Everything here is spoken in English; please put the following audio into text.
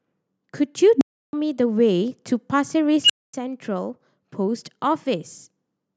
could you me the way to Pasir Ris Central Post Office